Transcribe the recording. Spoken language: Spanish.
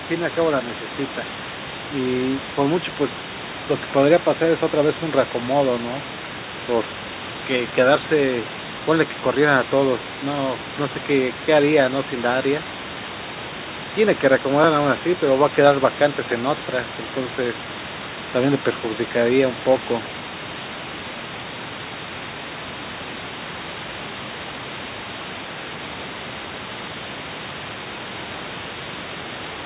fin de cabo la necesita. Y por mucho, pues lo que podría pasar es otra vez un reacomodo, ¿no? Porque quedarse, ponle que corrieran a todos, no, no sé qué, qué haría, ¿no? Sin Daria. Tiene que reacomodar aún así, pero va a quedar vacantes en otras, entonces también le perjudicaría un poco.